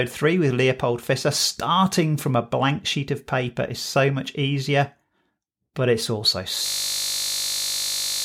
3 with Leopold Visser, starting from a blank sheet of paper is so much easier, but it's also so